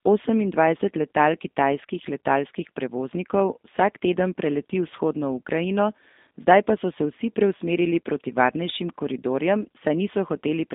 Osemindvajset letal kitajskih letalskih prevoznikov vsak teden preleti vzhodno Ukrajino, zdaj pa so se vsi preusmerili proti varnejšim koridorjem, saj niso hoteli